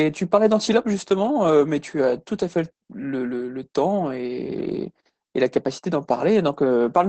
Et tu parlais d'antilope justement, euh, mais tu as tout à fait le, temps et, la capacité d'en parler. Donc parle-nous